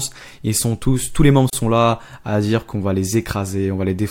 Ils sont tous, tous les membres sont là à dire qu'on va les écraser, on va les